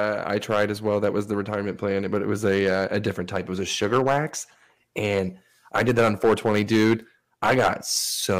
uh, I tried as well. That was the retirement plan, but it was a uh, a different type. It was a sugar wax, and I did that on 420, dude. I got so